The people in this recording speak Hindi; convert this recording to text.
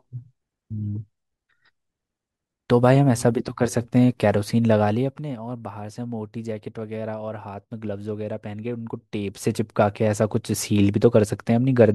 हम्म, तो भाई हम ऐसा भी तो कर सकते हैं कैरोसिन लगा लिए अपने और बाहर से मोटी जैकेट वगैरह और हाथ में ग्लव्स वगैरह पहन के उनको टेप से चिपका के ऐसा कुछ सील भी तो कर सकते हैं अपनी गर्दन